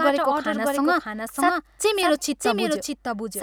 Order गरेको खानासँग साँच्चै मेरो चित्त बुझ्यो।